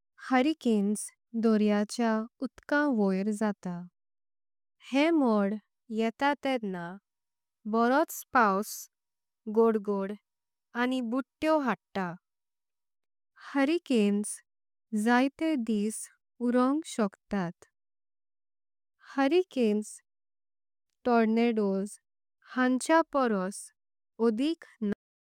हुरिकेंस दोनडोरयाच्या उडकां वोर जातां। हें मोड येता तेणा बोरौं पाउस घोड़घोड़ आनी। बुध्दो वाटता हुरिकेंस जायते दिस उरोंक शोकतात। हुरिकेंस टॉर्नाडोस हाचेआ पोरोस ओदिक